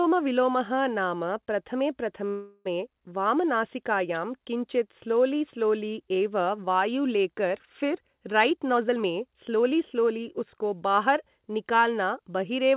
अनुलोमविलोमः नाम प्रथमे प्रथमे वामनासिकायां किञ्चित् स्लोलि स्लोलि एव वायु लेकर् फ़िर् रैट् नोज़ल् मे स्लोलि स्लोलि उस्को बाहर् निकाल्ना बहिरेव